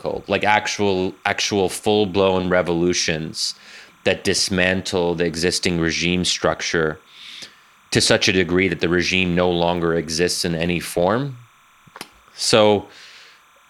like actual actual full-blown revolutions that dismantle the existing regime structure to such a degree that the regime no longer exists in any form so